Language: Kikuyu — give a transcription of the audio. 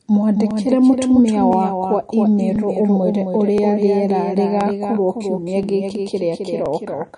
Mwandĩkĩre mũtumia wakwa i-mīrū ũmũire ũrĩa rĩera rĩgakorũo kiumia gĩkĩ kĩrĩa kĩroka